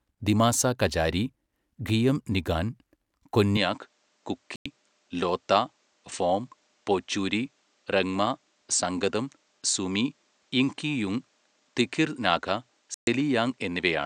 ദിമാസാ കചാരി, ഖിയംനിംഗാൻ, കൊന്യാക്, കുക്കി, ലോത്ത, ഫോം, പോച്ചൂരി, റെങ്മ, സംഗതം, സുമി, യിംഖിയുങ്, തിഖിർ നാഗ, സെലിയാങ് എന്നിവയാണ്.